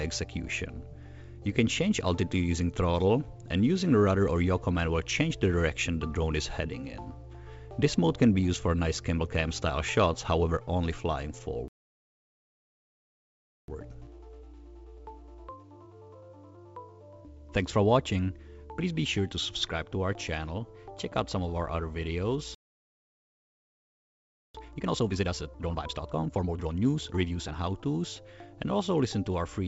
execution. You can change altitude using throttle, and using the rudder or yaw command will change the direction the drone is heading in. This mode can be used for nice gimbal cam style shots, however only flying forward. Thanks for watching, please be sure to subscribe to our channel check out some of our other videos. You can also visit us at dronevibes.com for more drone news, reviews and how-tos, and also listen to our free